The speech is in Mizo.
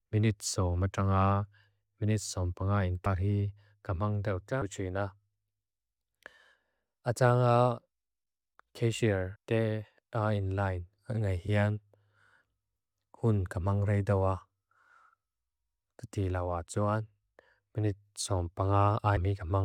Minitso matanga minitsom pangain kahi kamang dau tsang pui trina. Atsanga keshir te ayin lain. Ha, ngay hyan khun kamang reidawa. Kati lawa tsuan. Minitsom pangai tami kamang